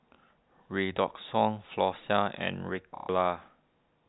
Redoxon Floxia and Ricola